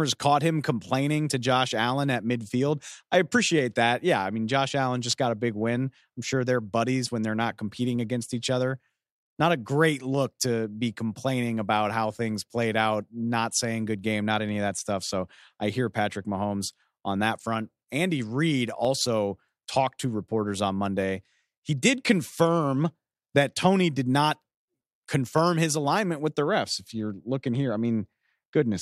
caught him complaining to Josh Allen at midfield. I appreciate that. Yeah, I mean, Josh Allen just got a big win. I'm sure they're buddies when they're not competing against each other. Not a great look to be complaining about how things played out, not saying good game, not any of that stuff. So I hear Patrick Mahomes on that front. Andy Reid also talked to reporters on Monday. He did confirm that Toney did not confirm his alignment with the refs. If you're looking here, I mean, Goodness